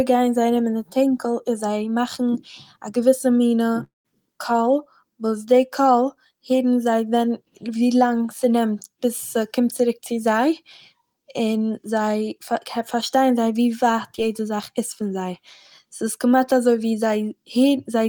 גייען זיי ארום אין די טינקעל איז זיי מאכן א געוויסע מינע קול, וואס דער קול הערן זיי ווען ווי לאנג ס'נעמט ביז ס'קומט צוריק צו זיי און זיי פאר פארשטייען זיי ווי ווייט יעדער זאך איז פון זיי, ס'איז כמעט אזוי ווי זיי